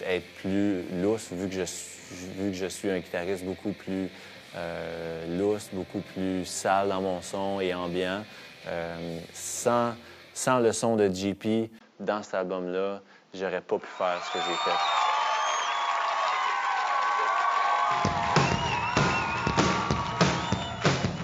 être plus lousse, vu que, je suis, vu que je suis un guitariste beaucoup plus euh, lousse, beaucoup plus sale dans mon son et ambiant. Euh, sans, sans le son de JP, dans cet album-là, j'aurais pas pu faire ce que j'ai fait.